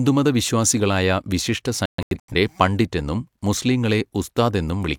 ഹിന്ദുമത വിശ്വാസികളായ വിശിഷ്ട സംഗീതജ്ഞരെ പണ്ഡിറ്റ് എന്നും മുസ്ലീങ്ങളെ ഉസ്താദ് എന്നും